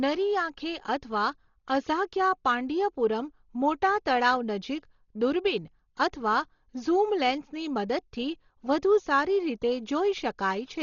નરી આંખે અથવા અઝાગિયપાંડિયપુરમ મોટા તળાવ નજીક દૂરબીન અથવા ઝૂમ લેન્સની મદદથી વધુ સારી રીતે જોઈ શકાય છે.